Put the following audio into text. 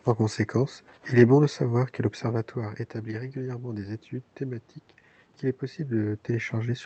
En conséquence, il est bon de savoir que l’Observatoire établit régulièrement des études thématiques qu’il est possible de télécharger sur